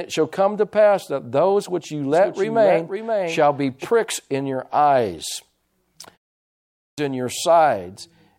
it shall come to pass that those which you let remain shall be pricks in your eyes, in your sides,